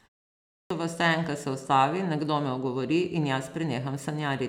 Očetova stoenka se ustavi, nekdo me ogovori in jaz preneham sanjariti.